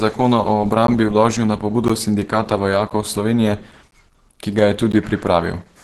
zakona o obrambi vložil na pobudo Sindikata vojakov Slovenije, ki ga je tudi pripravil.